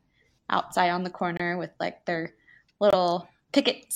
outside on the corner with like their little picket